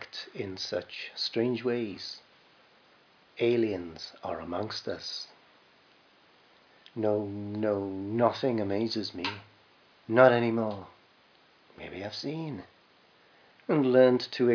act in such strange ways. Aliens are amongst us. No, no, nothing amazes me. Not anymore maybe I've seen, and learned to